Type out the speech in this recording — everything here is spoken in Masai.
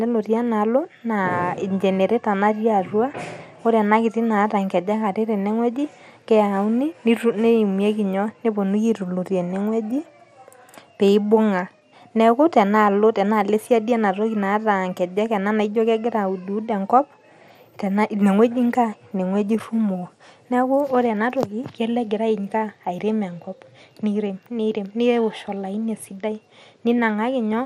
lotii enaalo, naa e generator natii atua, ore enakiti naata nkejek are tenewueji, keyauni neimieki nyoo, neponunui aitulutie enewoji, pibung'a. Neeku, tenaalo esiadi enatoki naata nkejek naijo kegira auduwud enkop, ineweji nko aah, ineweji irrumoo. Neeku ore enatoki kelo egira aikaa, airem enkop, nirem nirem newosh olaini esidai. Ninang'aki nyoo